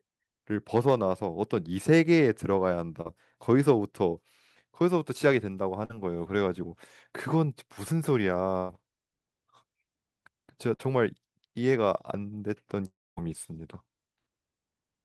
벗어나서 어떤 이 세계에 들어가야 한다. 거기서부터 거기서부터 시작이 된다고 하는 거예요. 그래가지고 그건 무슨 소리야? 제가 정말 이해가 안 됐던 경험이 있습니다.